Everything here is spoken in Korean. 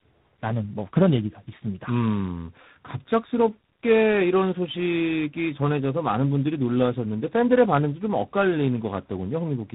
내렸다라는 뭐 그런 얘기가 있습니다. 음, 갑작스럽 게 이런 소식이 전해져서 많은 분들이 놀라셨는데 팬들의 반응도 좀 엇갈리는 것 같더군요. 홍민국